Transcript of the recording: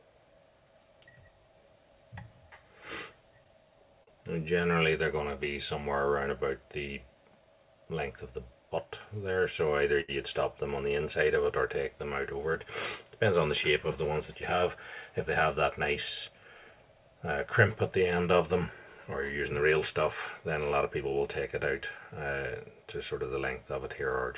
And generally they're going to be somewhere around about the length of the butt there so either you'd stop them on the inside of it or take them out over it depends on the shape of the ones that you have if they have that nice uh, crimp at the end of them or you're using the real stuff, then a lot of people will take it out uh, to sort of the length of it here or